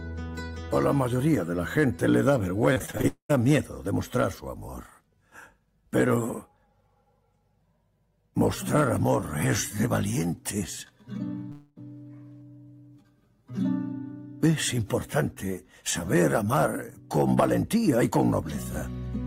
A la mayoría de la gente le da vergüenza y da miedo demostrar su amor. Pero... Mostrar amor es de valientes. Es importante saber amar con valentía y con nobleza.